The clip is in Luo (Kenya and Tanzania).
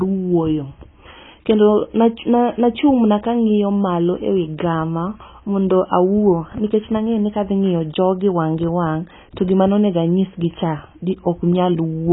wuoyo kendo na na nachung' mana kang'iyo malo ewi gama mondo awuo nikech nang'e ni kadhi ng'iyo jogi wang' gi wang' to gima nonego anyisgi cha ok nyal wuok